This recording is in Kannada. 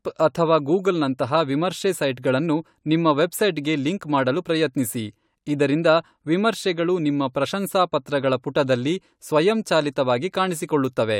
ಅಥವಾ ಗೂಗಲ್ನಂತಹ ವಿಮರ್ಶೆ ಸೈಟ್ಗಳನ್ನು ನಿಮ್ಮ ವೆಬ್ಸೈಟ್ಗೆ ಲಿಂಕ್ ಮಾಡಲು ಪ್ರಯತ್ನಿಸಿ ಇದರಿಂದ ವಿಮರ್ಶೆಗಳು ನಿಮ್ಮ ಪ್ರಶಂಸಾಪತ್ರಗಳ ಪುಟದಲ್ಲಿ ಸ್ವಯಂಚಾಲಿತವಾಗಿ ಕಾಣಿಸಿಕೊಳ್ಳುತ್ತವೆ.